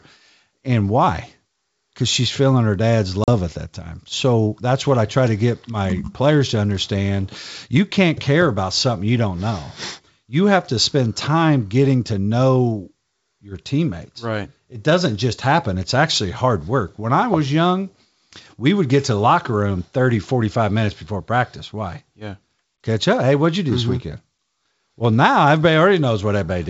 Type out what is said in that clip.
And why? because she's feeling her dad's love at that time. So that's what I try to get my players to understand. You can't care about something you don't know. You have to spend time getting to know your teammates. Right. It doesn't just happen, it's actually hard work. When I was young, we would get to the locker room 30, 45 minutes before practice. Why? Yeah. Catch up. Hey, what'd you do this mm-hmm. weekend? Well, now everybody already knows what everybody